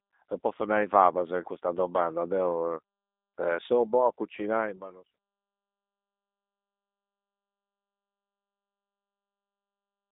non pozzu nai fabasa in custa domanda. Deu seu bou a cucinai ma non seu appassionau, quindi non tengiu particolarisi de su chi, de m'imparai o de